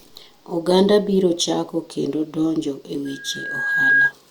Oganda biro chako kendo donjo e weche ohala.